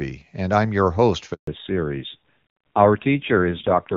and I'm your host for this series. Our teacher is Dr.